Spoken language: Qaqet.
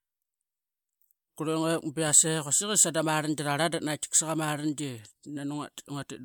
Kuringue vuk baiyase quasik ii sanda marangi arararan dap naqetika. Saqa marangi. Nani nguatit